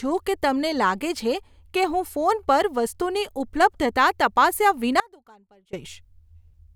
છું કે તમને લાગે છે કે હું ફોન પર વસ્તુની ઉપલબ્ધતા તપાસ્યા વિના જઈશ.